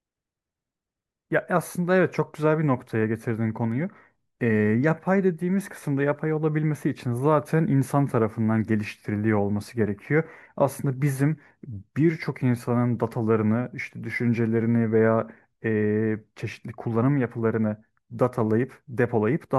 Ya aslında evet çok güzel bir noktaya getirdin konuyu. Ee, yapay dediğimiz kısımda yapay olabilmesi için zaten insan tarafından geliştiriliyor olması gerekiyor. Aslında bizim birçok insanın datalarını, işte düşüncelerini veya e, çeşitli kullanım yapılarını datalayıp, depolayıp daha